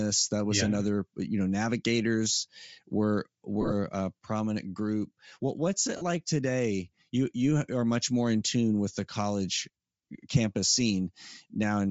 that was yeah. another. You know, Navigators were were a prominent group. What what's it like today? You you are much more in tune with the college campus scene now in,